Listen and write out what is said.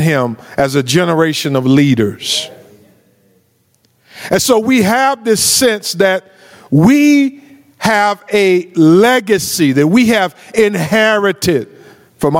him as a generation of leaders. And so we have this sense that we have a legacy that we have inherited from